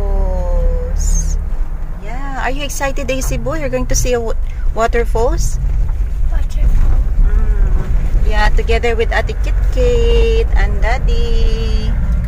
Waterfalls. Yeah, are you excited, Daisy Boy? You're going to see a waterfalls? Mm. Yeah, together with Ati Kit and Daddy.